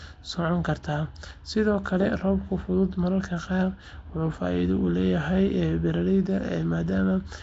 socon kartaa. Sidoo kale, roobka fudud mararka qaar wuxuu faa’iido u leeyahay beeralayda, maadaama